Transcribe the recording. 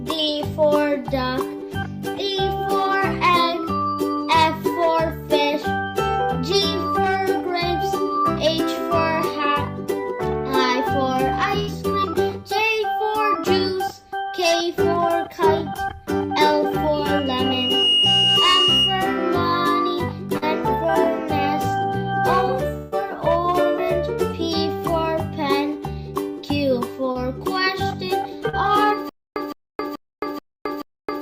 D for duck, E for egg, F for fish, G for grapes, H for hat, I for ice cream, J for juice, K for